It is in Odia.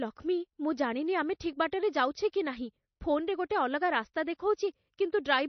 ଲକ୍ଷ୍ମୀ, ମୁଁ ଜାଣିନି ଆମେ ଠିକ୍ ବାଟରେ ଯାଉଛେ କି ନାହିଁ । ଫୋନ୍‌ରେ ଗୋଟେ ଅଲଗା ରାସ୍ତା ଦେଖଉଛି କିନ୍ତୁ